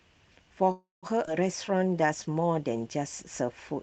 for her A restaurant does more than just serve food